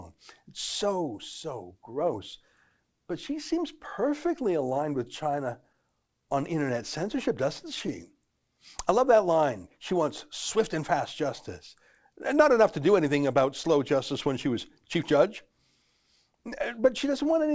It's so, so gross. But she seems perfectly aligned with China on internet censorship, doesn't she? I love that line. She wants swift and fast justice. Not enough to do anything about slow justice when she was chief judge. But she doesn't want any